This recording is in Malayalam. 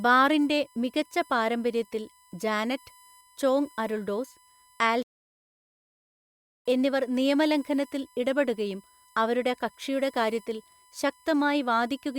ബാറിന്‍റെ മികച്ച പാരമ്പര്യത്തിൽ, ജാനെറ്റ് (ചോംഗ് അരുൾഡോസ്), ആൽഫ്രഡ് എന്നിവർ നിയമലംഘനത്തിൽ ഇടപെടുകയും അവരുടെ കക്ഷിയുടെ കാര്യത്തിൽ ശക്തമായി വാദിക്കുകയും